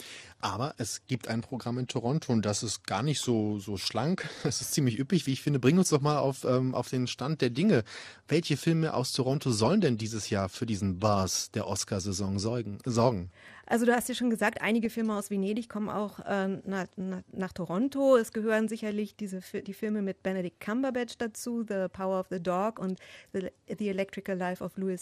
Aber es gibt ein Programm in Toronto und das ist gar nicht so, so schlank. Es ist ziemlich üppig, wie ich finde. Bring uns doch mal auf, ähm, auf den Stand der Dinge. Welche Filme aus Toronto sollen denn dieses Jahr für diesen Buzz der Oscarsaison sorgen? Also du hast ja schon gesagt, einige Filme aus Venedig kommen auch äh, nach, nach, nach, Toronto. Es gehören sicherlich diese, die Filme mit Benedict Cumberbatch dazu, The Power of the Dog und The, the Electrical Life of Louis